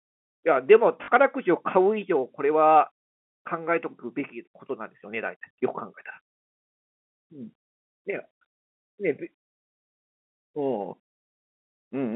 いや、でも宝くじを買う以上、これは考えておくべきことなんですよね、大体。よく考えたら。うん。ね、ね、ぜうん。う